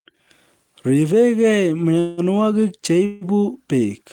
Ribekei mienwokik cheibu beek